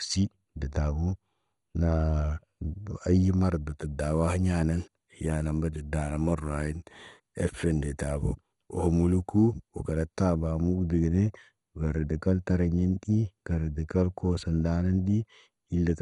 efsi detabo. Naabə ayi marad də tə dawaahiɲa nan. Yana mbadə daara maraway efen nde tabo. Wo muluku, wo kala taba mukdeni. Ə rədəkan tariɲinti, karade karkosan ndana ɗi.